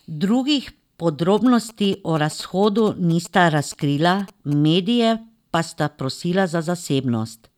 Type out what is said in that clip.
Drugih podrobnosti o razhodu nista razkrila, medije pa sta prosila za zasebnost.